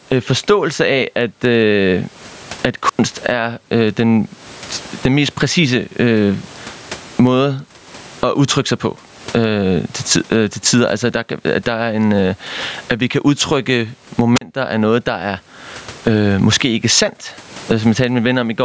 øh, forståelse af, at, øh, at kunst er øh, den, den mest præcise øh, måde at udtrykke sig på øh, til, øh, til tider. Altså, der, der er en, øh, at vi kan udtrykke momenter af noget, der er øh, måske ikke sandt. Altså, som jeg talte med venner om i